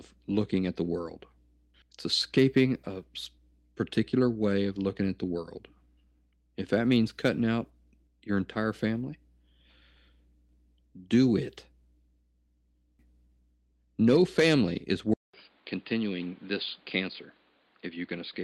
looking at the world. It's escaping a particular way of looking at the world. If that means cutting out your entire family, do it. No family is worth continuing this cancer if you can escape from